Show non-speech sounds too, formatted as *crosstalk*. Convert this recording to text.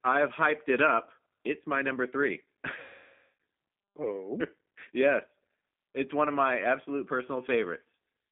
I have hyped it up, it's my number three. *laughs* oh. yes. It's one of my absolute personal favorites.